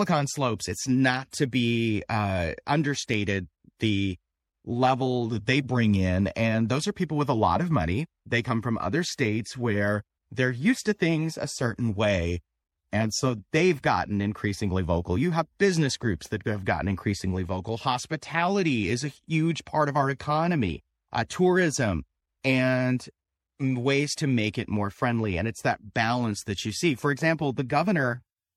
Silicon Slopes. It's not to be uh, understated the level that they bring in. And those are people with a lot of money. They come from other states where they're used to things a certain way. And so they've gotten increasingly vocal. You have business groups that have gotten increasingly vocal. Hospitality is a huge part of our economy uh, tourism, and ways to make it more friendly. And it's that balance that you see. For example, the governor